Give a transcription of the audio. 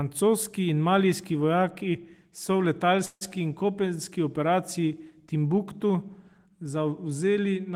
Francoski in malijski vojaki so v letalski in kopenski operaciji Timbuktu zavzeli na